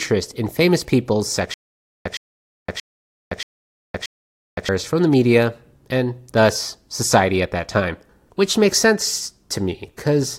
interest in famous people's sexual affairs from the media and thus society at that time. Which makes sense to me, because